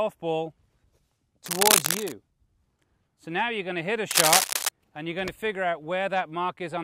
golf ball towards you. So now you're gonna hit a shot, and you're gonna figure out where that mark is on